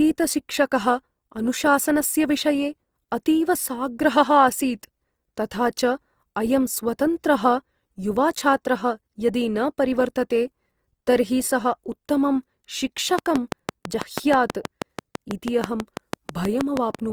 सङ्गीतशिक्षकः अनुशासनस्य विषये अतीव साग्रहः आसीत्, तथा च अयं स्वतन्त्रः, युवा छात्रः यदि न परिवर्तते तर्हि सः उत्तमं शिक्षकं जह्यात् इति अहं भयम् अवाप्नुवम्।